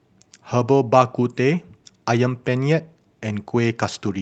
Herbal Bak Ku Teh Ayam Penyet and Kueh Kasturi